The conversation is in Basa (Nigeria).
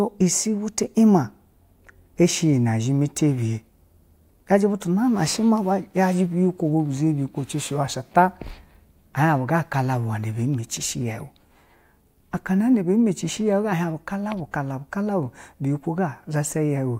so isebwe tiime shi iyina zhime ti biye, yaji butu nana shima bu yaji biyikwo, buzheni biyikwa bwa ci shiuya shi ta ihien ga kala bu iwene bwo meci shi yeu. Aka nana meci shi yeu ihien bu cala, bu, cala bu, cala bu, biyikwo zha sha yeu o